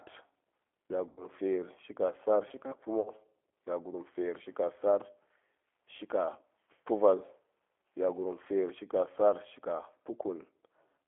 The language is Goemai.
yagurum feer shika sar shika paat, yagurum feer shika sar shika pa̱ma̱, yagurum feer shika sar shika pa̱vel, yagurum feer shika sar shika pa̱ƙun,